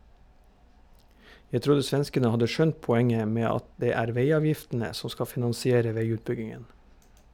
Jeg trodde svenskene hadde skjønt poenget med at det er veiavgiftene som skal finansiere veiutbyggingen.